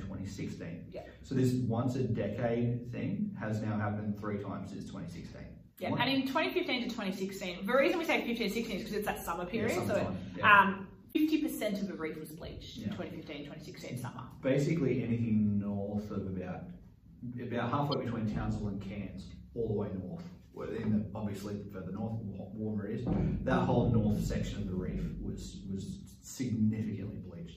2016. Yeah. So this once a decade thing has now happened three times since 2016. Yeah, what? and in 2015 to 2016, the reason we say 15 16 is because it's that summer period. Yeah, so yeah. um, 50% of the reef was bleached yeah. in 2015, 2016 summer. Basically anything north of about, about halfway between Townsville and Cairns, all the way north. Well, then obviously further north, warmer it is, that whole north section of the reef was, was significantly bleached.